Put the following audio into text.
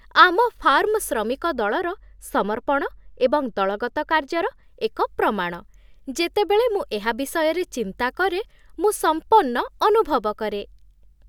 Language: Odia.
ଆମ ଫାର୍ମ ଶ୍ରମିକ ଦଳର ସମର୍ପଣ ଏବଂ ଦଳଗତ କାର୍ଯ୍ୟର ଏକ ପ୍ରମାଣ। ଯେତେବେଳେ ମୁଁ ଏହା ବିଷୟରେ ଚିନ୍ତା କରେ, ମୁଁ ସମ୍ପନ୍ନ ଅନୁଭବ କରେ